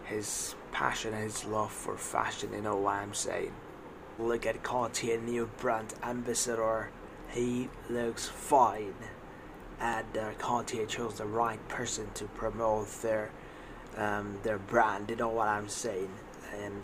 his passion and his love for fashion. You know what I'm saying? Look at Cartier new brand ambassador. He looks fine, and uh, Cartier chose the right person to promote their um, their brand. You know what I'm saying? And